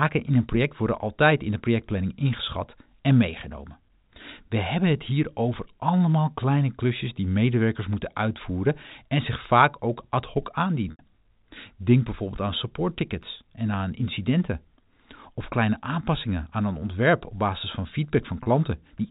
taken in een project worden altijd in de projectplanning ingeschat en meegenomen. We hebben het hier over allemaal kleine klusjes die medewerkers moeten uitvoeren en zich vaak ook ad hoc aandienen. Denk bijvoorbeeld aan supporttickets en aan incidenten. Of kleine aanpassingen aan een ontwerp op basis van feedback van klanten die